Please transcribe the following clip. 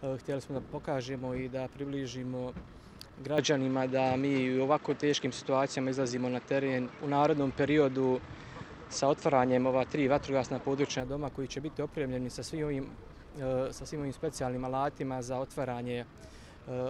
E, htjeli smo da pokažemo i da približimo građanima da mi u ovako teškim situacijama izlazimo na teren u narodnom periodu sa otvaranjem ova tri vatrogasna područna doma koji će biti opremljeni sa svim e, sa svim ovim specijalnim alatima za otvaranje e,